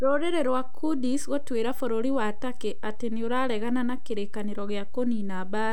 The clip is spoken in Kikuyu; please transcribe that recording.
Rũrĩrĩ rwa Kurds gũtuĩra bũrũri wa Turkey atĩ nĩ ũraregana na kĩrĩkanĩro gĩa kũniina mbaara